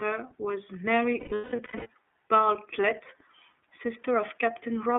mother was Mary Elizabeth Bartlett, sister of Captain